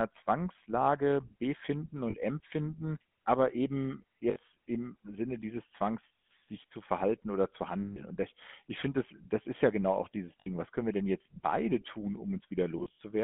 Zwangslage befinden und empfinden, aber eben jetzt im Sinne dieses Zwangs sich zu verhalten oder zu handeln. Und ich, ich finde, das, das ist ja genau auch dieses Ding. Was können wir denn jetzt beide tun, um uns wieder loszuwerden?